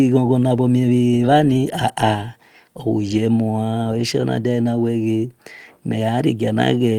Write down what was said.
eqhon qhon naveni a a oyemuh oashe ondivanawega migariginiga.